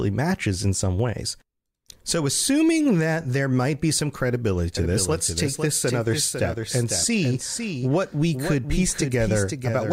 matches in some ways. So, assuming that there might be some credibility to this, let's take this another step and see what we could piece together about